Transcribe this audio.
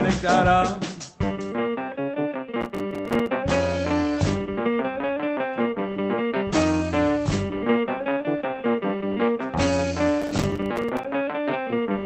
ik daaraan.